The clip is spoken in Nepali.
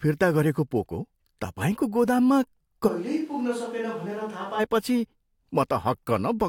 फिर्ता गरेको पोको तपाईँको गोदाममा कहिल्यै पुग्न सकेन भनेर थाहा पाएपछि म त हक्क न